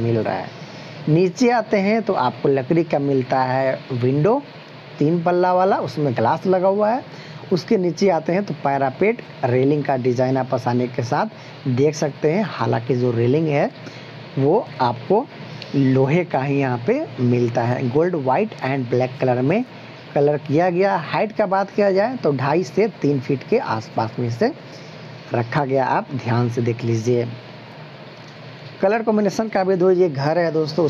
मिल रहा है नीचे आते हैं तो आपको लकड़ी का मिलता है विंडो तीन पल्ला वाला उसमें ग्लास लगा हुआ है उसके नीचे आते हैं तो पैरापेट रेलिंग का डिज़ाइन आप आसानी के साथ देख सकते हैं हालांकि जो रेलिंग है वो आपको लोहे का ही यहाँ पे मिलता है gold white and black colour में कलर किया गया हाइट का बात किया जाए तो ढाई से तीन फीट के आसपास में इसे रखा गया आप ध्यान से देख लीजिए कलर कॉम्बिनेशन का भी दो ये घर है दोस्तों